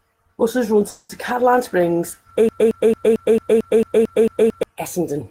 Buses run to Caroline Springs, Avondale Essendon.